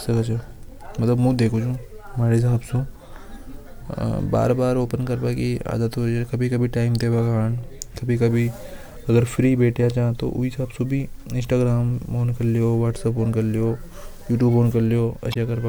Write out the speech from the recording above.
सके मतलब हमारे हिसाब से बार-बार ओपन कर। बाकी आदत हुई है कभी-कभी टाइम टेबल कभी-कभी अगर फ्री बेटियां चाहे तो उसे आप सभी इंस्टाग्राम ऑन कर लो व्हाट्सएप ऑन कर लो यूट्यूब ऑन कर लो कीजिए